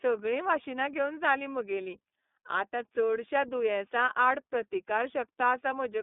सगळीं वाशिनां घेवन जालीं म्हगेलीं. आतां चडश्या दुयेंसांआड प्रतिकारशक्त आसा